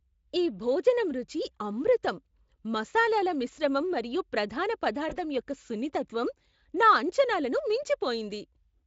ఈ భోజనం రుచి అమృతం! మసాలాల మిశ్రమం మరియు ప్రధాన పదార్ధం యొక్క సున్నితత్వం నా అంచనాలను మించిపోయింది.